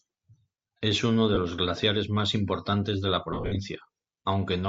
Es uno de los glaciares más importantes de la Provincia, aunque no